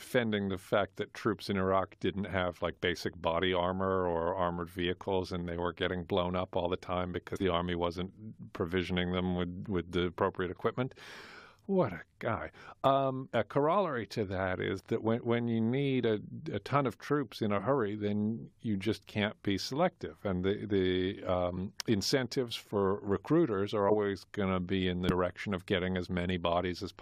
defending the fact that troops in Iraq didn't have like basic body armor or armored vehicles and they were getting blown up all the time because the army wasn't provisioning them with, with the appropriate equipment. What a guy. Um, a corollary to that is that when, when you need a, a, ton of troops in a hurry, then you just can't be selective. And the, the um, incentives for recruiters are always going to be in the direction of getting as many bodies as